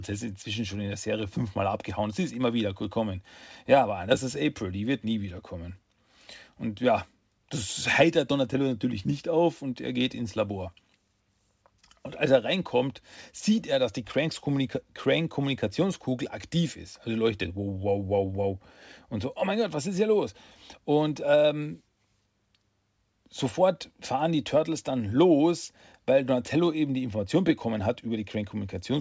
Prinzessin ist inzwischen schon in der Serie fünfmal abgehauen, sie ist immer wieder gekommen. Ja, aber anders ist April, die wird nie wiederkommen. Und ja, das heitert Donatello natürlich nicht auf und er geht ins Labor. Und als er reinkommt, sieht er, dass die Cranks Kommunika Crank Kommunikationskugel aktiv ist. Also leuchtet. Wow, wow, wow, wow. Und so, oh mein Gott, was ist hier los? Und ähm, sofort fahren die Turtles dann los, weil Donatello eben die Information bekommen hat über die Crank Kommunikationskugel,